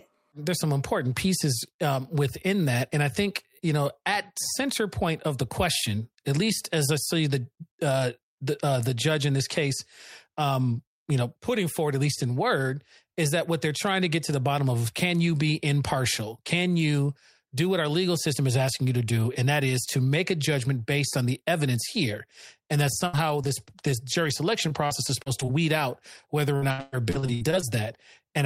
There's some important pieces um, within that. And I think, you know, at center point of the question, at least as I see the, uh, the, uh, the judge in this case, um, you know, putting forward, at least in word, is that what they're trying to get to the bottom of? Can you be impartial? Can you do what our legal system is asking you to do, and that is to make a judgment based on the evidence here, and that somehow this this jury selection process is supposed to weed out whether or not your ability does that. And